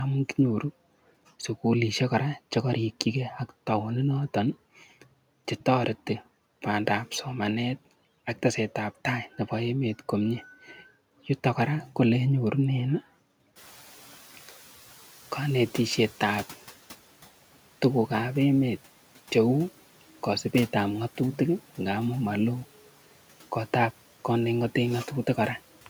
kinyoru sukulisiek kora chekorikyike ak taoni noton chetoreti somanet ak bandab tai nebo emet yuton kora ko olenyorunen konetisietab tukukab emet cheu kosipetab ng'atutik ngamun molo kotab kot neking'oten ngatutik kora.